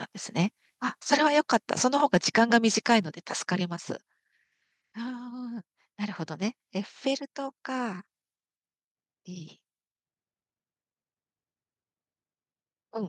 なんですね。あ、それは良かった。その方が時間が短いので助かります。あーなるほどね。エッフェル塔か。いい。うん。